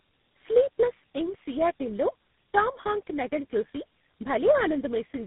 "Sleepless in Seattle" లో Tom Hank నటన చూసి భలే ఆనందమేసింది.